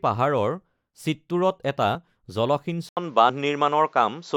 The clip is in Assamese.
পাহাৰৰ চিত্তুৰত এটা জলসিঞ্চন বান্ধ নিৰ্মাণৰ কাম